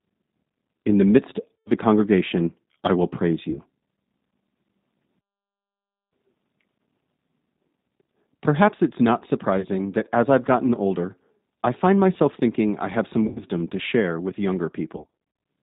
In the midst the congregation, I will praise you. Perhaps it's not surprising that as I've gotten older, I find myself thinking I have some wisdom to share with younger people.